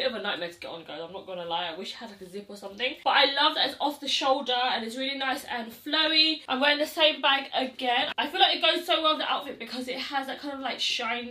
of a nightmare to get on, guys. I'm not gonna lie. I wish it had like a zip or something. But I love that it's off the shoulder, and it's really nice and flowy. I'm wearing the same bag again. I feel like it goes so well with the outfit because it has that kind of like shiny